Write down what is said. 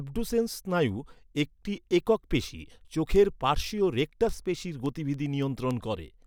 Abducens স্নায়ু একটি একক পেশী, চোখের পার্শ্বীয় রেকটাস পেশীর গতিবিধি নিয়ন্ত্রণ করে।